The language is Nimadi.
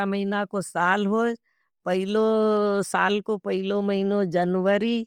मेना को साल होगी पहलो साल को पहलो मेनो जनवरी।